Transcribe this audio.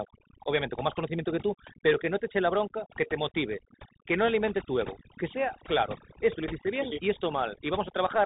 obviamente, con más conocimiento que tú, pero que no te eche la bronca, que te motive, que no alimente tu ego, que sea claro, esto lo hiciste bien y esto mal, y vamos a trabajar